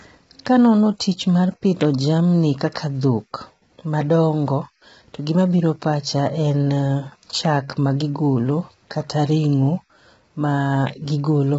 Kanono tich mar pidho jamni kaka dhok madongo to gimabiro pacha en chak magiogolo kata ring'o magigolo